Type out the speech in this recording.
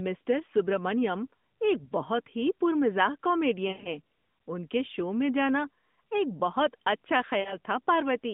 Mister Subramaniam ایک بہت ہی پر مزاح کامیڈین ہیں۔ ان کے شو میں جانا ایک بہت اچھا خیال تھا، پاروتی۔